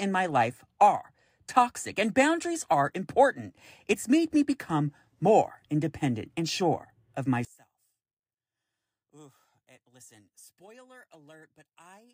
in my life are toxic and boundaries are important. It's made me become more independent and sure of myself. Ooh, eh, listen, spoiler alert, but I